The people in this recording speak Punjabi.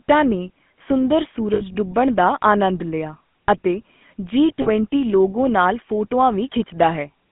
ਨੇ ਸੁੰਦਰ ਸੂਰਜ ਡੂੱਬਣ ਦਾ ਆਨੰਦ ਲਿਆ ਅਤੇ ਜੀ ਟਵੰਟੀ ਲੋਗੋ ਨਾਲ ਫੋਟੋਆਂ ਵੀ ਖਿੱਚਦਾ ਹੈ।